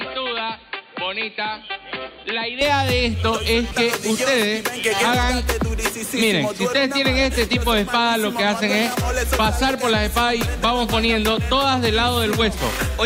pintuda, bonita. La idea de esto es que ustedes hagan... Miren, si ustedes tienen este tipo de espada, lo que hacen es pasar por las espadas y vamos poniendo todas del lado del hueso.